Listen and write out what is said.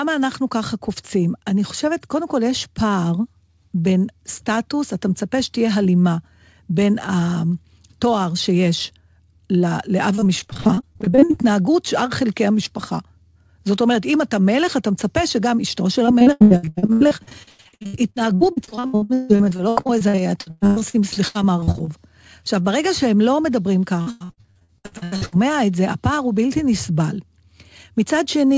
למה אנחנו ככה קופצים? אני חושבת, קודם כל, יש פער בין סטטוס, אתה מצפה שתהיה הלימה בין התואר שיש לאב המשפחה, ובין התנהגות שאר חלקי המשפחה. זאת אומרת, אם אתה מלך, אתה מצפה שגם אשתו של המלך וילדי המלך יתנהגו בצורה מאוד מסוימת, ולא כמו איזה, אתה יודע, ערסים, סליחה, מהרחוב. עכשיו, ברגע שהם לא מדברים ככה, אתה, אתה שומע את זה, הפער הוא בלתי נסבל. מצד שני,